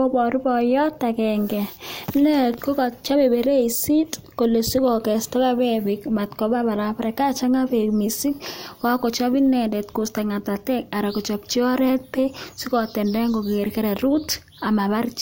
koboru boyot akeng'e inendet ko kochope bereisit kolee sikokestakee beek matkobaa barabara kachang'a beek mising, kakochop inendet kosto ngatatek aran kochopchi oreet beek sikotenden koker kererut amabar